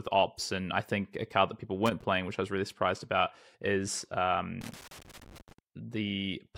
with ops. And I think a card that people weren't playing, which I was really surprised about, is um, the